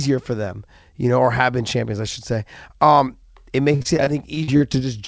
easier for them, you know, or have been champions, I should say. Um, it makes it, I think, easier to just